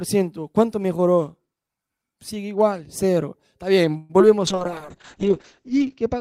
100%, ¿cuánto mejoró? Sigue igual, cero. Está bien, volvemos a orar. ¿Y, qué pasa?